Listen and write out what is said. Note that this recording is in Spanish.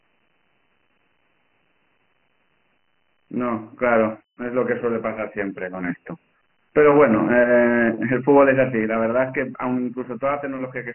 No, claro, es lo que suele pasar siempre con esto. Pero bueno, eh, el fútbol es así. La verdad es que aun incluso toda la tecnología que